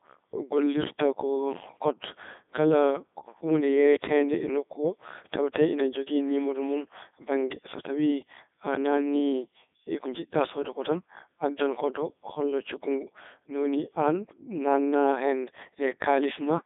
gollirta ko kod. Kala huunde yeeyeteede e nokku o tawate ina jogii niimoro mun bannge. So tawi a naatni ko njiɗɗa soodde ko tan, addan kod o holla coggu ngu. Ni woni aan naatna hen kaalis ma